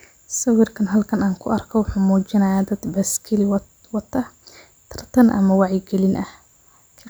Sawirka halkan an ku arko wuxu mujinaya daad baskeli waata tartaan ama wacya galiin aah.